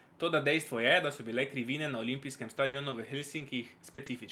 Toda dejstvo je, da so bile krivine na olimpijskem stadionu v Helsinkih specifične.